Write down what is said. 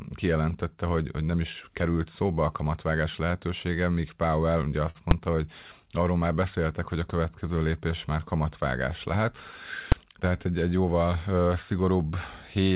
kijelentette, hogy, hogy nem is került szóba a kamatvágás lehetősége, míg Powell ugye azt mondta, hogy arról már beszéltek, hogy a következő lépés már kamatvágás lehet tehát egy, egy jóval uh, szigorúbb,